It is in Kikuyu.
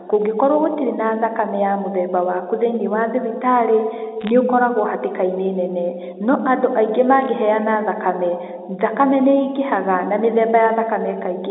Kũngĩkorwo gũtirĩ na thakame ya mũthemba waku thĩiniĩ wa thibitarĩ, nĩũkoragwo hatĩka-inĩ nene. No andũ aingĩ mangĩheana thakame, thakame nĩĩngĩhaga na mĩthemba ya thakame ĩkaingĩha,